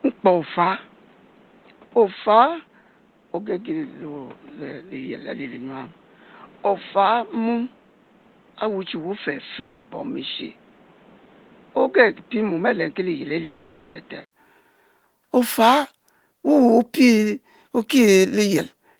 Nkpe-o’fo ogege le liyel ali linyuam, o’fa mom awa che we o’fe fe bom eshe, ope pie mom alen ki liyel ali tetete, o’fe wu’wu opie oki-liyel